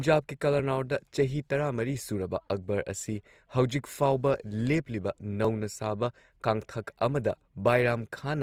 ꯄꯟꯖꯥꯕꯀꯤ, ꯀꯂꯥꯅꯥꯎꯔꯗ, ꯆꯍꯤ ꯇꯔꯥ ꯃꯔꯤ ꯁꯨꯔꯕ ꯑꯛꯕꯔ ꯑꯁꯤ ꯍꯧꯖꯤꯛ ꯐꯥꯎꯕ ꯂꯦꯞꯂꯤꯕ, ꯅꯧꯅ ꯁꯥꯕ ꯀꯥꯡꯊꯛ ꯑꯃꯗ ꯕꯥꯏꯔꯝ ꯈꯥꯟꯅ